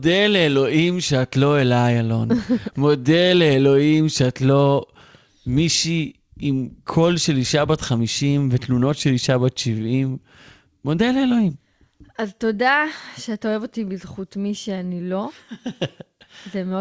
לאלוהים שאת לא אליי, אלון. מודה לאלוהים שאת לא מישהי עם קול של אישה בת 50 ותלונות של אישה בת 70. מודה לאלוהים. אז תודה שאתה אוהב אותי בזכות מי שאני לא. זה מאוד